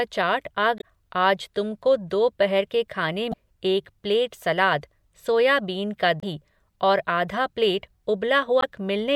chart आ आज तुमको दो पहर के खाने एक प्लेट सलाद, सोयाबीन का दही, और आधा प्लेट उबला हुआ पालक मिलने